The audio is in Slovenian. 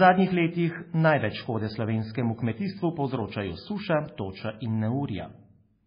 zadnjih letih največ škode slovenskemu kmetijstvu povzročajo suša, toča in neurja.